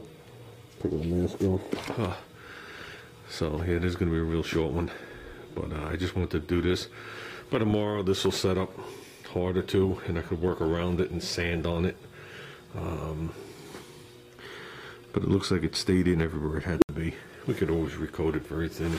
Taking the mask off. Huh. So, yeah, this is going to be a real short one. But uh, I just wanted to do this. But tomorrow, this will set up harder too, and I could work around it and sand on it. Um, but it looks like it stayed in everywhere it had be. We could always recoat it very thin